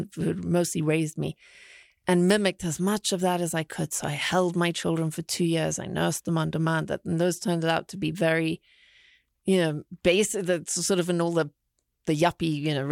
who mostly raised me and mimicked as much of that as I could. So I held my children for two years. I nursed them on demand. And those turned out to be very, you know, basic. That's sort of in all the the yuppie, you know,